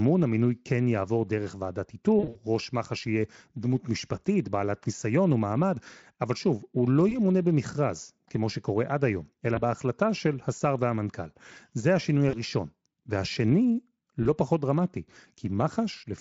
אמון, המינוי כן יעבור דרך ועדת איתור, ראש מח"ש יהיה דמות משפטית, בעלת ניסיון ומעמד, אבל שוב, הוא לא ימונה במכרז, כמו שקורה עד היום, אלא בהחלטה של השר והמנכ"ל. זה השינוי הראשון. והשני לא פחות דרמטי, כי מח"ש, לפי